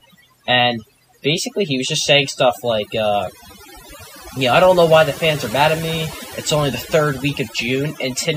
And basically he was just saying stuff like, uh, Yeah, I don't know why the fans are mad at me. It's only the third week of June. And to